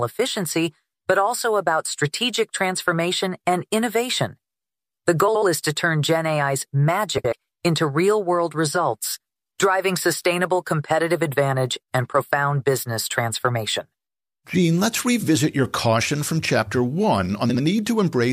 efficiency, but also about strategic transformation and innovation. The goal is to turn Gen AI's magic into real world results, driving sustainable competitive advantage and profound business transformation. Gene, let's revisit your caution from Chapter 1 on the need to embrace